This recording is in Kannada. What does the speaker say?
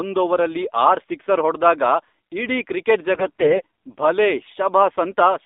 ಒಂದ್ ಓವರಲ್ಲಿ ಆರ್ ಸಿಕ್ಸರ್ ಹೊಡ್ದಾಗ ಇಡೀ ಕ್ರಿಕೆಟ್ ಜಗತ್ತೇ ಭಲೇ, ಶಭಾಸ್ ಅಂತ